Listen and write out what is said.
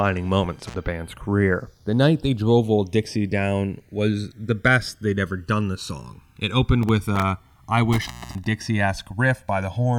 defining moments the band's career. The night they drove Old Dixie down was the best they'd ever done the song. It opened with a I Wish Dixie esque riff by the horns,